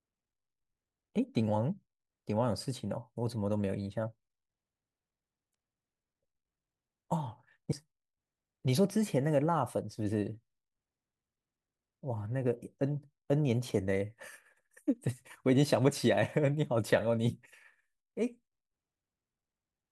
诶，鼎王，鼎王有事情哦，我怎么都没有印象。哦，你是你说之前那个辣粉是不是？哇，那个 N N 年前嘞，这我已经想不起来了。你好强哦，你。诶，